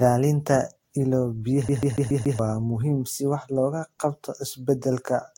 Ilaalinta ilo-biyaha waa muhiim si wax looga qabto isbedelka